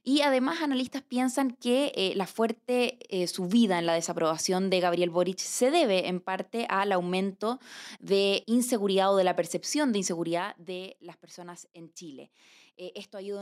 Y además, analistas piensan que eh, la fuerte eh, subida en la desaprobación de Gabriel Boric se debe en parte al aumento de inseguridad o de la percepción de inseguridad de las personas en Chile. esto ha ido